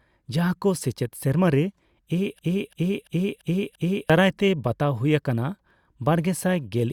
ᱡᱟᱦᱟᱸᱠᱚ ᱥᱮᱪᱮᱫ ᱥᱮᱨᱢᱟᱨᱮ ᱮ ᱫᱟᱨᱟᱭᱛᱮ ᱵᱟᱛᱟᱣ ᱦᱩᱭ ᱟᱠᱟᱱᱟ ᱵᱟᱨᱜᱮᱥᱟᱭ ᱜᱮᱞ